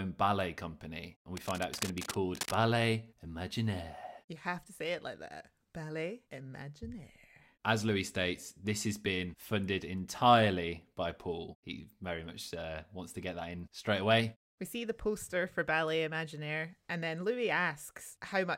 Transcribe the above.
ballet company. And we find out it's going to be called Ballet Imaginaire. You have to say it like that Ballet Imaginaire. As Louis states, this has been funded entirely by Paul. He very much uh, wants to get that in straight away. We see the poster for Ballet Imaginaire and then Louis asks how much